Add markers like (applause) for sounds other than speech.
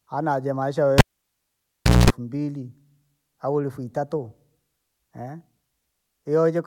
hana je maisha yoyoka elfu mbili au elfu itatu, (hesitation) yo jikaja nibajeti (hesitation) yo jikaja